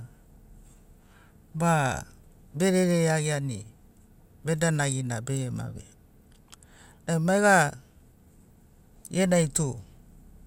ba verere iagiani vedanagina `begema vei. Nai maiga genai tu